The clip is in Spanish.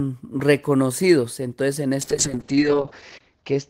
reconocidos. Entonces en este sentido que esta